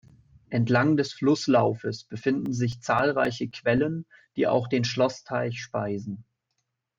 Entlang des Flusslaufes befinden sich zahlreiche Quellen, die auch den Schlossteich speisen.